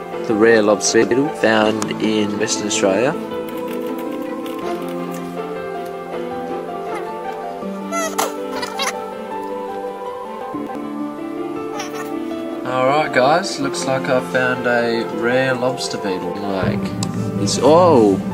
the rare lobster beetle found in Western Australia. Alright guys, looks like I found a rare lobster beetle. Like, it's oh!